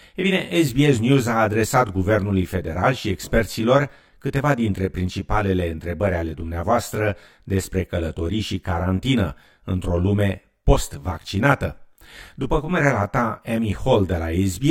E bine, SBS News a adresat guvernului federal și experților câteva dintre principalele întrebări ale dumneavoastră despre călătorii și carantină într-o lume post-vaccinată. După cum relata Amy Hall de la SBS,